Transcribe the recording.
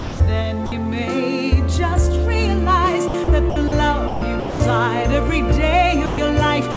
then you may just realize that the love you decide every day.